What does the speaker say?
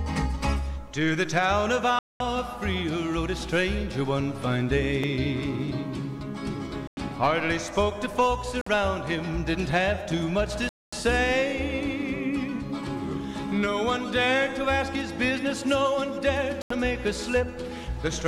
To the town of Agua Fria rode a stranger one fine day. Hardly spoke to folks around him, didn't have too much to say. No one dared to ask his business, no one dared to make a slip. The